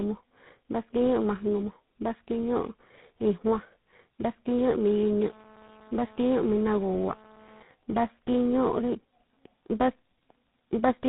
mbáskíñúꞌ i̱majŋumu, mbáskíñúꞌ i̱juanmu, mbáskíñúꞌ imigiñuꞌ, mbáskíñúꞌ ríkhui̱